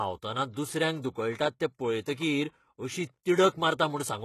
धांवतना दुसऱ्यांक धुकळटात तें पळयतकीर अशी तिडक मारता म्हूण